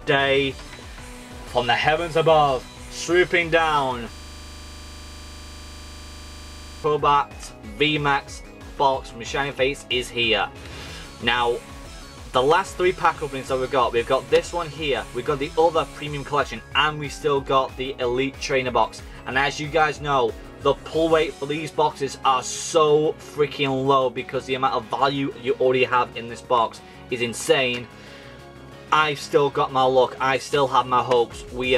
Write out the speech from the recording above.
today, from the heavens above, swooping down, Crobat VMAX box from Shining Fates is here. Now, the last three pack openings that we've got, we've got this one here, we've got the other premium collection, and we still got the Elite Trainer box. And as you guys know, the pull weight for these boxes are so freaking low because the amount of value you already have in this box is insane. I've still got my luck. I still have my hopes. We